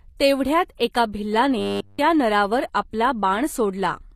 तेवढ्यात एका भिल्लाने त्या नरावर आपला बाण सोडला.